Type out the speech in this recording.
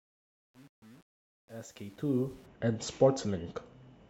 Yupi S K two and Sportslink